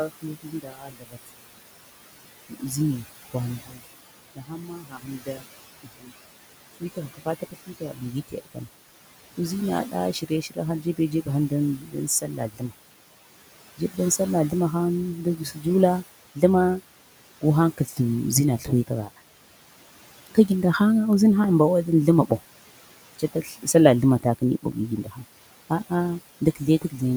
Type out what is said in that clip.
helu tundagha, zlava't tə uzinin ɗughwan buwo, nahaŋ ma hahaŋ da inahanu sləwitagh-tapa-tapa sləwitghaɗ magi tə yaɗ kana uzina ɗa shirya-shirya hən dzebe dzeb haŋ daŋ-daŋ sallah zləmma dzeb daŋ sallah zləmma hən da dz-dzula zləmma, guhən kəzl't uzina sləwitghaɗa kagi ndahaŋa uzinha mbawa daŋ zləmma ɓo, wutsata sallah zləmma takəni ɓo gi ndahən a'a da kəzlə da kəzl yiŋ